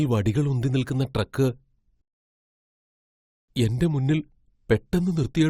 വടികൾ ഉന്തി നിൽക്കുന്ന ട്രക്ക് എന്റെ മുന്നിൽ പെട്ടെന്ന് നിർത്തിയെടോ.